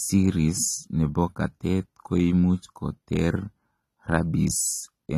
series nebo katet koimuch koter rabies